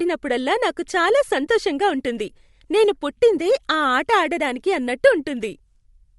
ఆడినప్పుడల్లా నాకు చాలా సంతోషంగా ఉంటుంది. నేను పుట్టిందే ఆ ఆట ఆడడానికి అన్నట్టు ఉంటుంది.